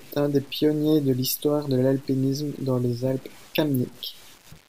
est un des pionniers de l'histoire de l'alpinisme dans les Alpes kamniques.